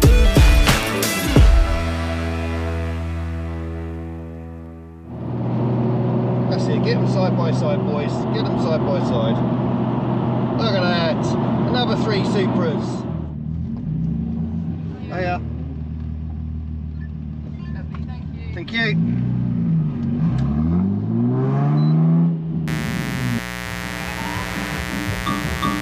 side by side, boys. Get them side by side. Look at that. Another three Supras. Hiya. Lovely, thank you. Thank you.